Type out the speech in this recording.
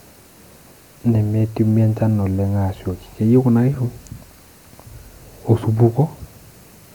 nemetumi enchan oleng asioki. Keyieu kuna kishu, osupuo.